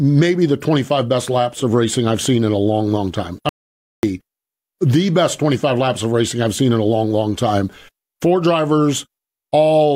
maybe the 25 best laps of racing I've seen in a long, long time. Uh, maybe the best 25 laps of racing I've seen in a long, long time. Four drivers all